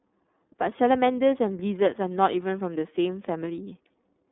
but salamanders and lizards are not even from the same family